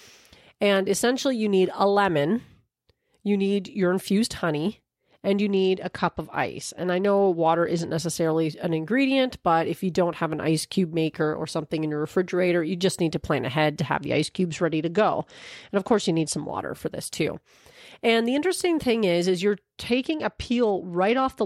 And essentially you need a lemon you need your infused honey and you need a cup of ice. And I know water isn't necessarily an ingredient, but if you don't have an ice cube maker or something in your refrigerator, you just need to plan ahead to have the ice cubes ready to go. And of course, you need some water for this too. And the interesting thing is is you're taking a peel right off the